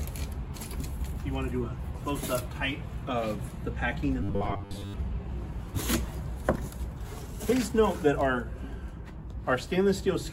of the packing in the box. Please note that our, our stainless steel